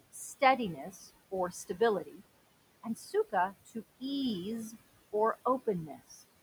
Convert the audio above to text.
steadiness or stability, and sukha to ease or openness.